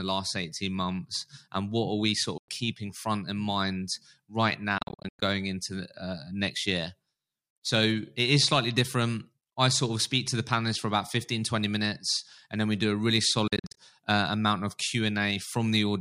last 18 months and what are we sort keeping front and mind right now and going into uh, next year. So it is slightly different. I sort of speak to the panelists for about 15, 20 minutes, and then we do a really solid uh, amount of Q&A from the